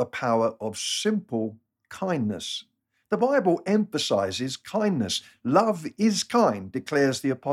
the power of simple kindness. The Bible emphasizes kindness. Love is kind, declares the Apostle